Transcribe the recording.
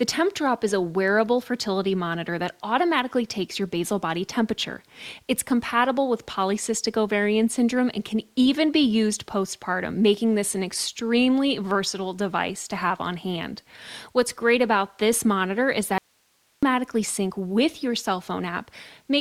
The Temp Drop is a wearable fertility monitor that automatically takes your basal body temperature. It's compatible with polycystic ovarian syndrome and can even be used postpartum, making this an extremely versatile device to have on hand. What's great about this monitor is that automatically sync with your cell phone app,